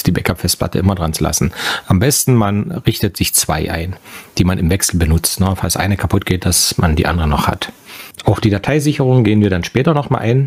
die Backup-Festplatte immer dran zu lassen. Am besten, man richtet sich zwei ein die man im Wechsel benutzt. Ne? Falls eine kaputt geht, dass man die andere noch hat. Auf die Dateisicherung gehen wir dann später nochmal ein.